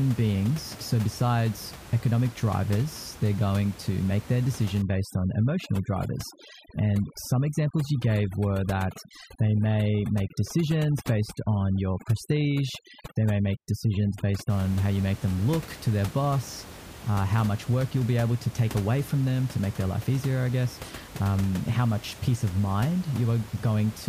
beings. So besides economic drivers, they're going to make their decision based on emotional drivers. And some examples you gave were that they may make decisions based on your prestige, they may make decisions based on how you make them look to their boss, uh, how much work you'll be able to take away from them to make their life easier, I guess, um, how much peace of mind you are going